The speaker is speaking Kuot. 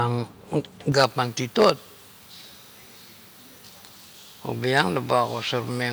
ang gapman titot, ubi ang leba agosarmeng